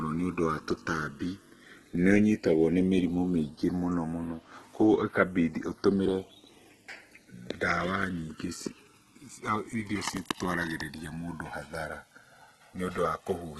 mũno nĩũndũ wa tũtambi, nĩũnyitagwo nĩ mĩrimũ mĩingĩ mũno mũno, koguo ĩkabidi ũtũmĩre ndawa nyingĩ iria citwaragithĩrĩria mũndũ hathara, nĩũndũ wa kũhuhĩra